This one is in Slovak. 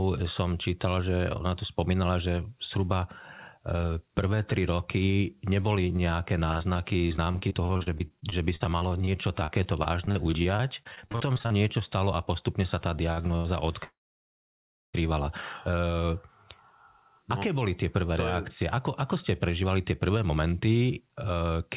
som čítal, že ona tu spomínala, že zhruba e, prvé tri roky neboli nejaké náznaky, známky toho, že by, že by sa malo niečo takéto vážne udiať. Potom sa niečo stalo a postupne sa tá diagnoza odkrývala. No. Aké boli tie prvé to reakcie? Ako, ako ste prežívali tie prvé momenty, e, keď,